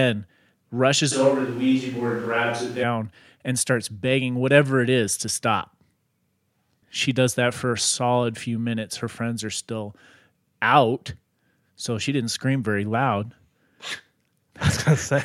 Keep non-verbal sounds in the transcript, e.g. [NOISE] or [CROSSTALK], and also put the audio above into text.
again, rushes over to the Ouija board, grabs it down, and starts begging whatever it is to stop. She does that for a solid few minutes. Her friends are still out, so she didn't scream very loud. [LAUGHS] I was gonna say,